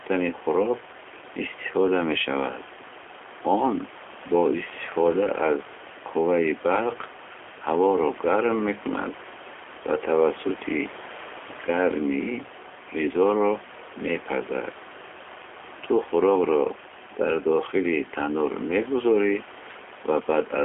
пухтани хӯрок истифода мешавад. Он бо истифода аз қувваи барқ ҳаворо гарм мекунад ва тавассути гармӣ ғизоро мепазад. Ту хӯрокро дар дохили танӯр мегузорӣ ва баъд аз